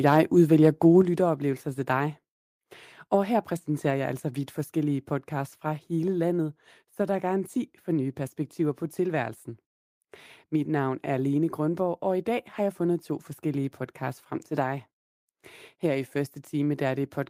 jeg udvælger gode lytteoplevelser til dig. Og her præsenterer jeg altså vidt forskellige podcasts fra hele landet, så der er garanti for nye perspektiver på tilværelsen. Mit navn er Lene Grundborg, og i dag har jeg fundet to forskellige podcasts frem til dig. Her i første time, der er det